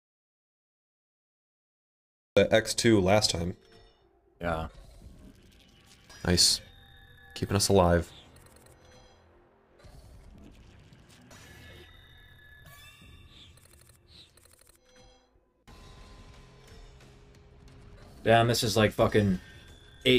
that X2 last time. Yeah. Nice. Keeping us alive. Damn, this is like fucking